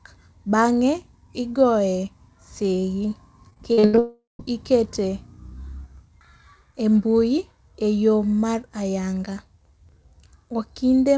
Bang'e igoye seyi kendo ikete e mbui e yo mar ayanga. Okinde